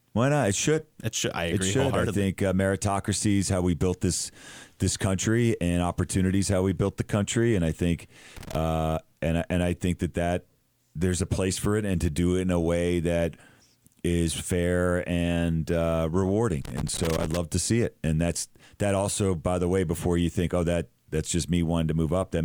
Why not? It should. It should. I agree. It should. I think uh, meritocracy is how we built this this country, and opportunities how we built the country. And I think, uh, and and I think that that there's a place for it, and to do it in a way that is fair and uh, rewarding, and so I'd love to see it. And that's that. Also, by the way, before you think, oh, that that's just me wanting to move up. That